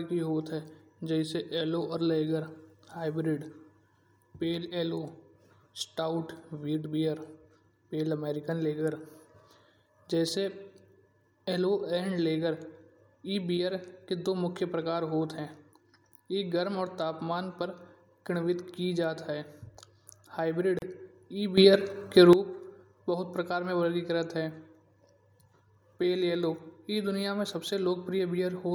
की होती हैं जैसे आलो और lager, hybrid, pale ale stout wheat beer, परे अमेरिकन लागर। जैसे मुख्य आलो और लागर ए बीयर के दो मुख्य प्रकार होत हैं। ई गरम और तापमान पर गन्वित की जात हैं। हायब्रिड ए बीयर के रूप बहुत प्रकार मा वर्गीक्रथा। पेल यल्लो ए दुनिया मा सबसे लोकप्रिय बीयर होत